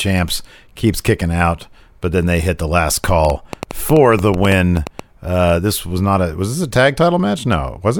champs, keeps kicking out, but then they hit the last call for the win. Uh, this was not a was this a tag title match? No, was